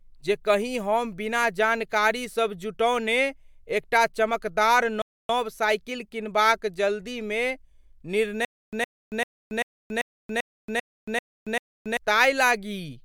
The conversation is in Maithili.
जे कहीँ हम बिना जानकारी सब जुटौने एकटा चमकदार नव साइकिल कीनबाक जल्दीमे निर्णय पछताय लागी।